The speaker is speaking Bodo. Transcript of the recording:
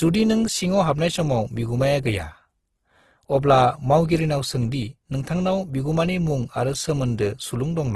जुदि नों सिङाव हाबनाय समाव बिगुमाया गैया, अब्ला मावगिरिनाव सों दि नोंथांनाव बिगुमानि मुं आरो सोमोन्दो सुलुं दं